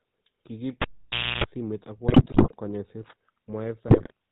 Kikiib simet ak walutikab konyoiset ,"mwaei afisaek.